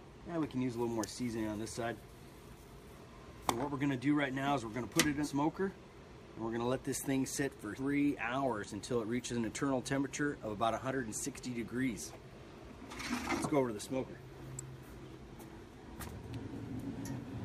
Now we can use a little more seasoning on this side. And what we're gonna do right now is we're gonna put it in smoker and we're gonna let this thing sit for three hours until it reaches an internal temperature of about 160 degrees. Let's go over to the smoker.